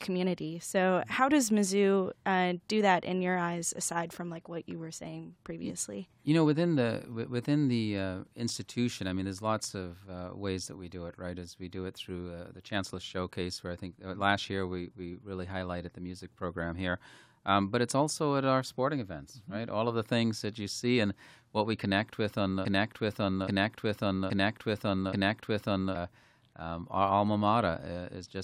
community. So, how does Mizzou uh, do that in your eyes, aside from like what you were saying previously? You know, within the within the uh, institution, I mean, there's lots of uh, ways that we do it. Right, as we do it through uh, the Chancellor's Showcase, where I think uh, last year we we really highlighted the music program here. Um, but it's also at our sporting events, mm-hmm. right? All of the things that you see and what we connect with on the Uh, um, our alma mater uh, is just